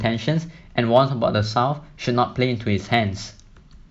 intentions and warns about South should not play into its hands